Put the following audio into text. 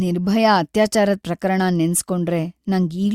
ನಿರ್ಭಯಾ ಅತ್ಯಾಚಾರದ್ ಪ್ರಕರಣ ನೆನ್ಸ್‌ಕೊಂಡ್ರೆ ನಂಗೀಗ್ಲೂ